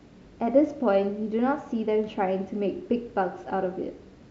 at this point you do not see them trying to make big bucks out of it